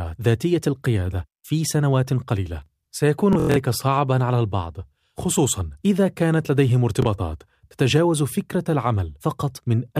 ذاتية القيادة في سنوات قليلة سيكون ذلك صعبا على البعض خصوصا إذا كانت لديهم ارتباطات تتجاوز فكرة العمل فقط من